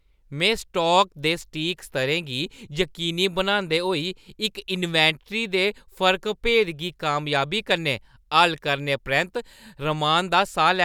मैं स्टाक दे सटीक स्तरें गी यकीनी बनांदे होई इक इन्वेंटरी दे फर्क-भेद गी कामयाबी कन्नै हल करने परैंत्त रमान दा साह्